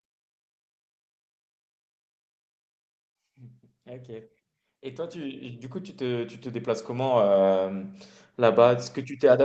Ok. Et toi, tu, du coup, tu te, tu te déplaces comment euh, là-bas? Est-ce que tu t'es adapté